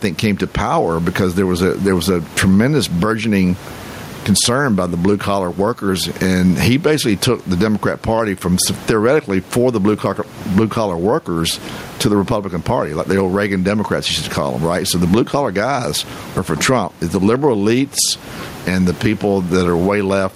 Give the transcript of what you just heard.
think, came to power because there was a there was a tremendous burgeoning concern by the blue collar workers, and he basically took the Democrat Party from theoretically for the blue collar blue collar workers to the Republican Party, like the old Reagan Democrats you should call them, right? So the blue collar guys are for Trump. The liberal elites and the people that are way left